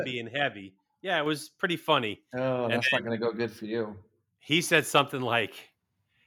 good. being heavy. Yeah, it was pretty funny. Oh, and that's not going to go good for you. He said something like,